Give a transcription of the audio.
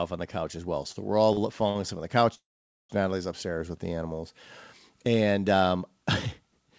off on the couch as well. So we're all falling asleep on the couch. Natalie's upstairs with the animals, and um,